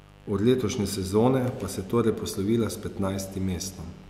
Od letošnje sezone pa se je torej poslovila s petnajstim mestom.